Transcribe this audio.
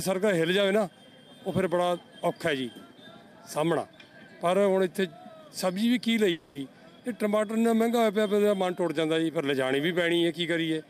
ਸਰਕਾ ਹਿੱਲ ਜਾਵੇ ਨਾ ਉਹ ਫਿਰ ਬੜਾ ਔਖਾ ਜੀ ਸਾਹਮਣਾ ਪਰ ਹੁਣ ਇੱਥੇ ਸਬਜ਼ੀ ਵੀ ਕੀ ਲਈਏ ਜੀ ਇਹ ਟਮਾਟਰ ਨਾ ਮਹਿੰਗਾ ਹੋਇਆ ਪਿਆ ਮਨ ਟੁੱਟ ਜਾਂਦਾ ਜੀ ਫਿਰ ਲਿਜਾਣੀ ਵੀ ਪੈਣੀ ਹੈ ਕੀ ਕਰੀਏ